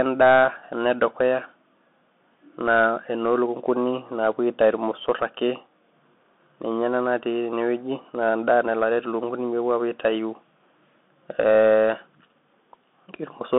endaa enedukuya, naa enolukunkuni napo aitayu irmosor ake, ninye ena natii enewueji na endaa nalo aret ilukunkuni pepuo apuo aitayu irmosor